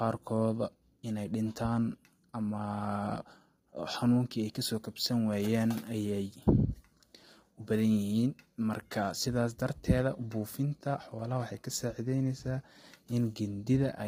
qaar kood ineey dhintaan ama xanuunki ay kasoo kabsan wayaan ayeey u badan yihiin ,marka sidaas darteeda buufinta xoolaha waxeey ka saacideyneysaa in ay gandida